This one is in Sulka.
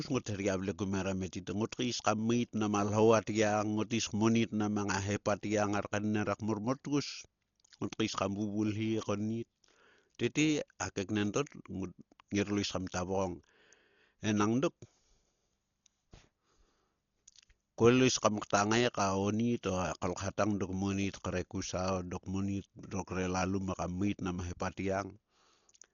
ngot hergia vle kumerom e titou, ngot keis kam meit mang a lhou a tgiang, ngot keis kmonit nama na hep a tgiang, ngar kaener ekmor, mor tkus, ngot keis kam vuvulgi, konnit. Tete a keknen to ngerlo is kam kta vokong, enang dok koe lols kamta ngae ka onit o a kolkha tang dok kmonit kre kusa, o dok kmonit, dok kre lalu muo kam meit nam a hep a tgia.